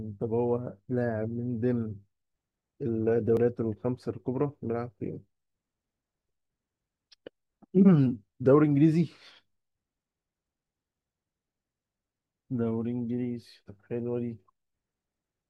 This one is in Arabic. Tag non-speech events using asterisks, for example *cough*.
طب هو لاعب من ضمن الدوريات الخمس الكبرى بيلعب فين *clears throat* دوري إنجليزي دوري إنجليزي طب حلوة دي